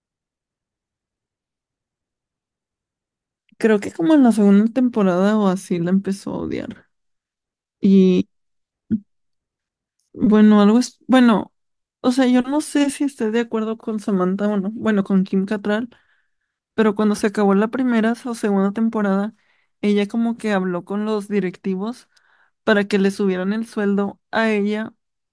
Creo que como en la segunda temporada o así la empezó a odiar. Bueno, algo es, bueno, o sea, yo no sé si estoy de acuerdo con Samantha o no, bueno, con Kim Cattrall, pero cuando se acabó la primera o segunda temporada, ella como que habló con los directivos para que le subieran el sueldo a ella